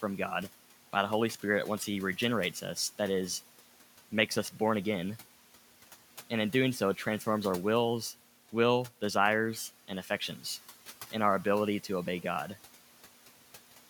from God by the Holy Spirit once He regenerates us, that is, makes us born again. And in doing so, transforms our wills, will, desires, and affections, and our ability to obey God.